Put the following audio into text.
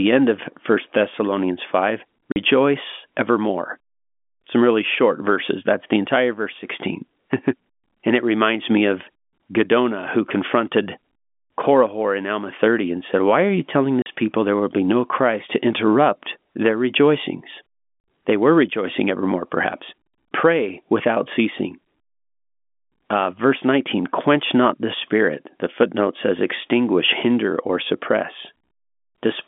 the end of 1 Thessalonians 5 Rejoice evermore. Some really short verses. That's the entire verse 16. and it reminds me of Giddonah, who confronted Korihor in Alma 30 and said, Why are you telling this people there will be no Christ to interrupt their rejoicings? They were rejoicing evermore, perhaps. Pray without ceasing. Uh, verse 19, quench not the spirit. The footnote says, extinguish, hinder, or suppress.